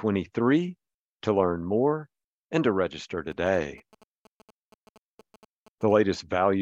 to learn more and to register today. The latest value